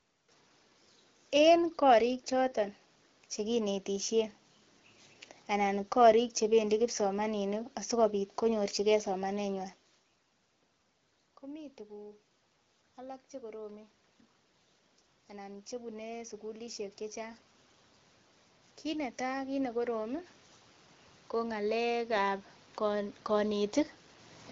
En korik choton chekinetisyen anan korik chebendii kipsomaninik asikobit konyorchigee somanet nywan komii tuguk alak chekoromen anan chebune sukulisiek chechang' kit netaa kit nekorom ko ng'alek ab konetik